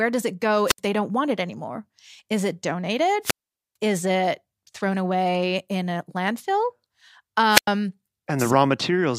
where does it go they don't want it anymore? Is it donated? Is it thrown away in a landfill? Um, and the raw materials.